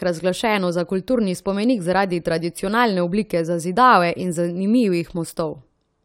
razglašeno za kulturni spomenik zaradi tradicionalne oblike zazidave in zanimivih mostov.